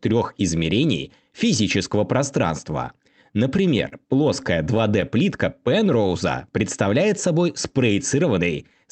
трех измерений физического пространства. Например, плоская 2D-плитка Пенроуза представляет собой спроецированный